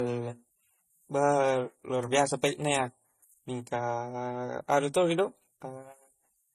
elelele beh luar biasa pahi'na ya, mingka anu to'i do, a'